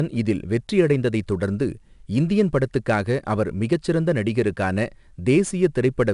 இதில் வெற்றி அடைந்ததைத் தொடர்ந்து, 'இந்தியன்' படத்துக்காக அவர் மிகச்சிறந்த நடிகருக்கான தேசிய திரைப்பட